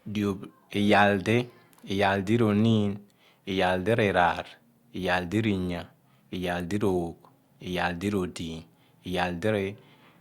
dioph iyal di iyal di roniin iyal diri raar iyal di rinya di r orgh iyal dir odiiny iyal